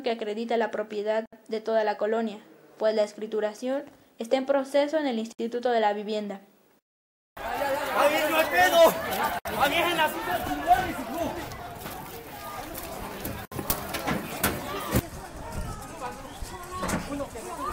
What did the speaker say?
que acredita la propiedad de toda la colonia, pues la escrituración está en proceso en el Instituto de la Vivienda.